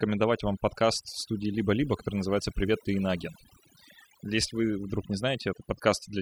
порекомендовать вам подкаст студии «Либо-либо», который называется «Привет, ты иноагент». Если вы вдруг не знаете, это подкаст для